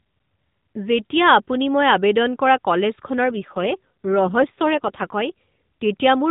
যেতিয়া আপুনি মই আৱেদন কৰা কলেজখনৰ বিষয়ে ৰহস্যৰে কথা কয় তেতিয়া মোৰ